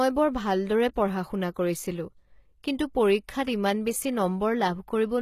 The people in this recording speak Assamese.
বৰ ভালদৰে পঢ়া শুনা কৰিছিলো কিন্তু পৰীক্ষাত ইমান বেছি নম্বৰ লাভ কৰিব